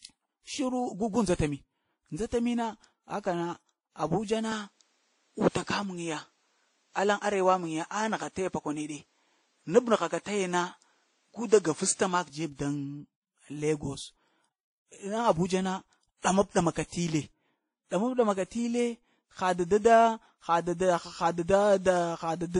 shiru gu-gu nɗzatami. Nɗzata mi na, aka na abuja na utaka muŋ ya allaŋ arawa muŋ ya anəgha taya pakwa nede nabnəgha ka taya na gu da garesta mak dzeb ɗaŋ legos ai abuja na, ɗa mab da maka t'ille ɗa mab-ɗa-maka t'ille ha dada-da hadada da hadada-da hada